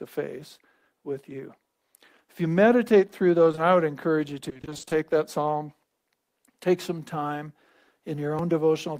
to face with you. If you meditate through those, and I would encourage you to, just take that psalm, take some time in your own devotional